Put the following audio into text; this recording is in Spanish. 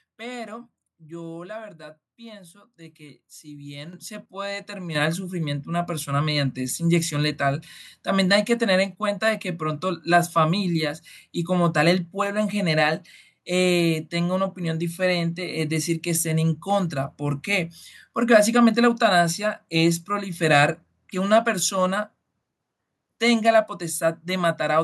Pero yo la verdad pienso de que si bien se puede determinar el sufrimiento de una persona mediante esta inyección letal, también hay que tener en cuenta de que pronto las familias y como tal el pueblo en general eh, tenga una opinión diferente, es decir, que estén en contra. ¿Por qué? Porque básicamente la eutanasia es proliferar que una persona tenga la potestad de matar a